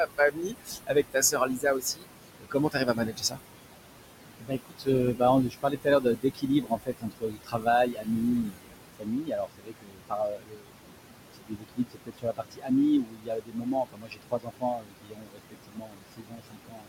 famille, avec ta sœur Lisa aussi. Euh, comment tu arrives à manager ça eh ben écoute, euh, bah, je parlais tout à l'heure d'équilibre en fait entre travail, amis, euh, famille. Alors c'est vrai que par le, petit déséquilibre, c'est peut-être sur la partie amis où il y a des moments. Enfin moi j'ai trois enfants qui ont respectivement 6 ans, 5 ans